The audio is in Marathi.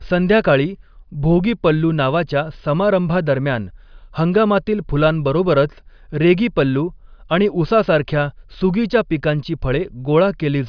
संध्याकाळी, भोगी पल्लू नावाच्या समारंभादरम्यान, हंगामातील फुलांबरोबरच रेगी पल्लू आणि उसासारख्या सुगीच्या पिकांची फळे गोळा केली